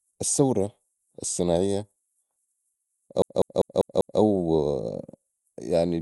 الثورة الصناعية او يعني